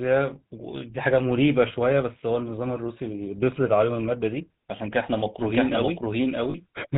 فيزياء ودي حاجة مريبة شوية بس هو النظام الروسي بي- بيفرض عليهم المادة دي عشان كده احنا مكروهين قوي